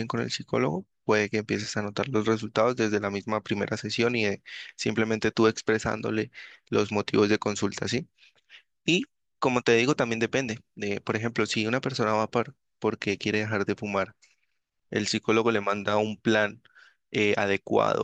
con el psicólogo, puede que empieces a notar los resultados desde la misma primera sesión y de simplemente tú expresándole los motivos de consulta, ¿sí? Y como te digo, también depende de, por ejemplo, si una persona va por, porque quiere dejar de fumar El psicólogo le manda un plan eh, adecuado